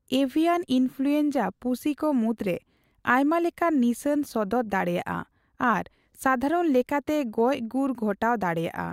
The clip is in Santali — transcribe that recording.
ᱮᱵᱷᱤᱭᱟᱱ ᱤᱱᱯᱷᱩᱞᱩᱭᱮᱱᱡᱟ ᱯᱩᱥᱤᱠᱚ ᱢᱩᱫᱽᱨᱮ ᱟᱭᱢᱟ ᱞᱮᱠᱟᱱ ᱱᱤᱥᱟᱹᱱ ᱥᱚᱫᱚᱨ ᱫᱟᱲᱮᱭᱟᱜᱼᱟ ᱟᱨ ᱥᱟᱫᱷᱟᱨᱚᱱ ᱞᱮᱠᱟᱛᱮ ᱜᱚᱡ ᱜᱩᱨ ᱜᱷᱚᱴᱟᱣ ᱫᱟᱲᱮᱭᱟᱜᱼᱟ